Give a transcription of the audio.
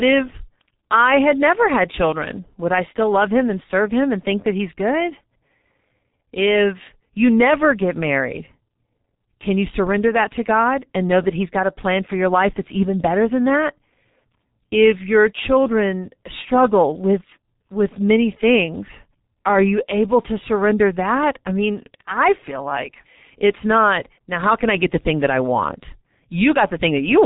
if I had never had children? Would I still love him and serve him and think that he's good? If you never get married, can you surrender that to God and know that he's got a plan for your life that's even better than that? If your children struggle with with many things, are you able to surrender that? I mean, I feel like it's not now, how can I get the thing that I want? You got the thing that you